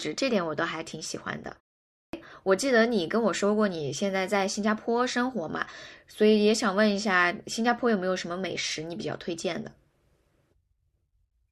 致，这点我都还挺喜欢的。诶，我记得你跟我说过你现在在新加坡生活嘛，所以也想问一下，新加坡有没有什么美食你比较推荐的？